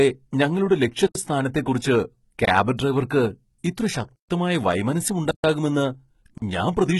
ഞങ്ങളുടെ ലക്ഷ്യസ്ഥാനത്തെ കുറിച്ച് ക്യാബ് ഡ്രൈവർക്ക് ഇത്ര ശക്തമായ വൈമനസ്യം ഉണ്ടാകുമെന്ന് ഞാൻ